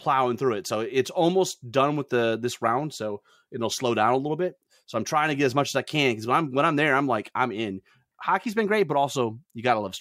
plowing through it. So it's almost done with the this round, so it'll slow down a little bit. So I'm trying to get as much as I can because when I'm when I'm there, I'm like I'm in. Hockey's been great, but also you gotta love